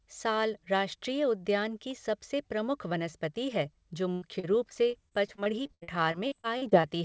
साल राष्ट्रीय उद्यान की सबसे प्रमुख वनस्पति है जो मुख्य रूप से पचमढ़ी पठार में पाई जाती